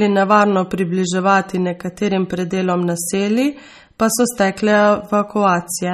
nevarno približevati nekaterim predelom naselij, pa so stekle evakuacije.